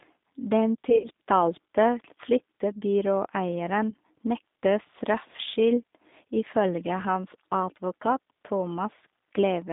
Den tiltalte flyttebyråeieren nekter straffskyld, ifølge hans advokat, Thomas